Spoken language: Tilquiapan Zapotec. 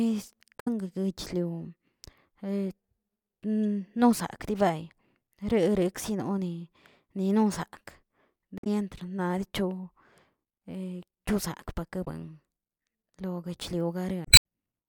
nez buenguguichlion nosak dibay rerekzinoni ninozakꞌ, mientr nadicho chozakꞌ pake buen lo guechlio gareaꞌ.